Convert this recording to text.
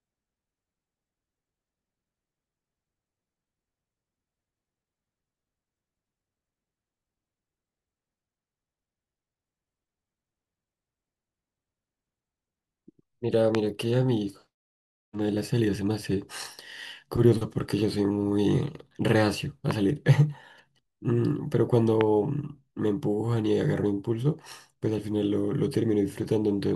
Mira, mira que a mí me de las salidas se me hace curioso porque yo soy muy reacio a salir. Mm, Pero cuando mm, me empujan y agarro impulso, pues al final lo, lo termino disfrutando.